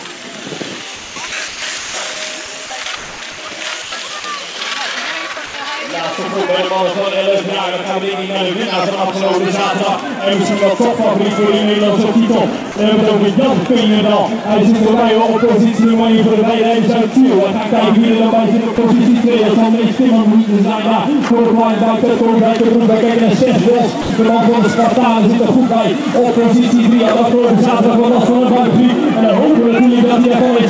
Ja, voetbalmannen van 11 jaar. Dan gaan we niet naar de winnaar van afgelopen zaterdag. En we misschien wel topfavoriet voor de Nederlandse titel. Dan hebben we het over Jan Pingendal. Hij zit voorbij op positie nummer 1 voor de Rijnrijms uit Tiel. En gaan kijken wie er dan bij zit op positie 2. Dat zal meest Timmer moeten zijn. Ja, voor de man bij de Koolwijk. We kijken naar 6 bos. De man van de Spartanen zit er goed bij. Op positie 3. En afgelopen zaterdag was van de buik 3. En dan hopen we natuurlijk dat hij ervan